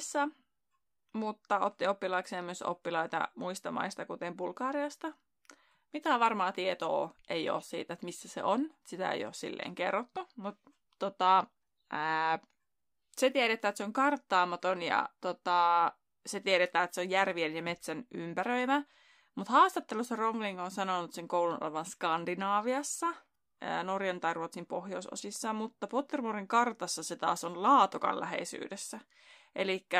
mutta otti oppilaakseen myös oppilaita muista maista, kuten Bulgaariasta. Mitään varmaa tietoa ei ole siitä, että missä se on. Sitä ei ole silleen kerrottu, mutta tota, ää, se tiedetään, että se on karttaamaton ja tota, se tiedetään, että se on järvien ja metsän ympäröimä. Mutta haastattelussa Romling on sanonut sen koulun olevan Skandinaaviassa – Norjan tai Ruotsin pohjoisosissa, mutta Pottermoren kartassa se taas on Laatokan läheisyydessä. Eli